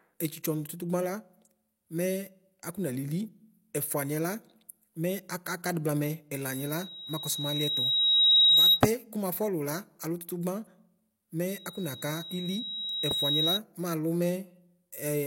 etsitso ɔnʋ tutugba la mɛ atɔnaliti ɛfʋaniɛ la mɛ akadʋ blamɛ ɛlaniɛ la makɔsʋ maliɛtʋ bapɛ kʋmaƒʋlʋ la alu tutugba mɛ akɔnaka kili ɛfvaniɛ la malʋ mɛ